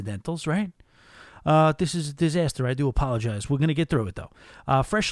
coincidentals, right? Uh, this is a disaster. I do apologize. We're going to get through it, though. Uh, freshly